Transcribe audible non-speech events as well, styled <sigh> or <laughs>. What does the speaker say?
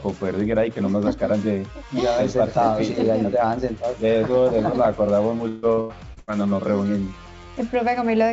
para poder seguir ahí, que no nos sacaran de... <laughs> Ya de ya no te sentados. De eso, nos acordamos mucho cuando nos reunimos. El profe Camilo, ¿de